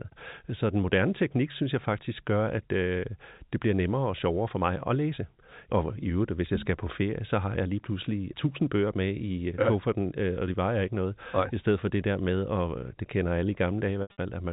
Så den moderne teknik synes jeg faktisk gør, at øh, det bliver nemmere og sjovere for mig at læse. Og i øvrigt, hvis jeg skal på ferie, så har jeg lige pludselig 1000 bøger med i øh, kufferten, øh, og det vejer ikke noget. Ej. I stedet for det der med, og øh, det kender alle i gamle dage i hvert fald, at man